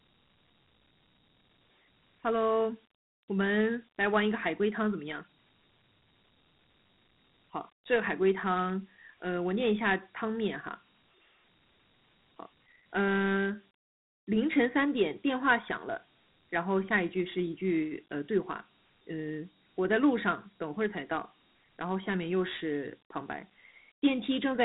Hello，我们来玩一个海龟汤怎么样？好，这个海龟汤，呃，我念一下汤面哈。嗯，凌晨三点电话响了，然后下一句是一句呃对话，嗯，我在路上，等会儿才到。然后下面又是旁白，电梯正在